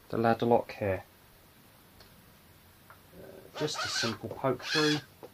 the ladder lock here. Uh, just a simple poke through,